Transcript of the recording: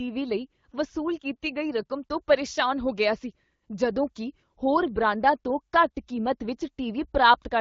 TV ਲਈ ਵਸੂਲ ਕੀਤੀ ਗਈ ਰਕਮ ਤੋਂ ਪਰੇਸ਼ਾਨ ਹੋ ਗਿਆ ਸੀ ਜਦੋਂ ਕੀ ਹੋਰ ਬ੍ਰਾਂਡਾਂ ਤੋਂ ਘੱਟ ਕੀਮਤ ਵਿੱਚ ਟੀਵੀ ਪ੍ਰਾਪਤ ਕਰ